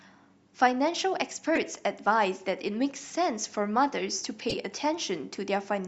financial experts advise that it makes sense for mothers to pay attention to their